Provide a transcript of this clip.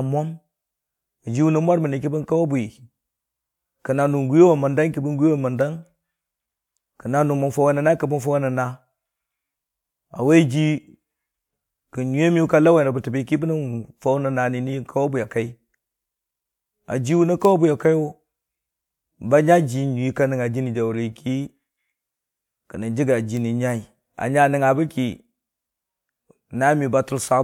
mwam, ji nən mʊrməni ki bən kaʊwe bwi kə nən nʊ gwiye wa məndag ki bən gwiyawa mən dag kə nə nʊ mən faʊwe nən naa ki bən faʊwe nən naa, kə nyuiiya miyʊ ka laʊwe nən baətəbi ki, bə nən faʊwe nən naani nən kawʊwe bwi a kai a jiwe nən kaʊwe bwi a kaiyʊ kə nyui, ka nəngnga jɨnii jaʊri ki, kə kənən jəgga ji nən nyai a nya nəngnga ba ki, na miyʊ ba tʊrsa